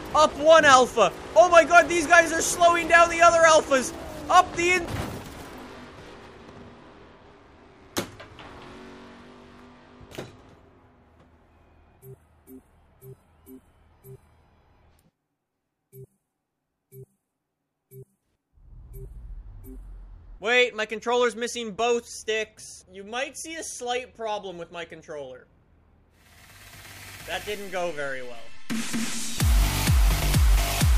up one Alfa. Oh my god, these guys are slowing down the other Alfas. Up the... Wait, my controller's missing both sticks. You might see a slight problem with my controller. That didn't go very well.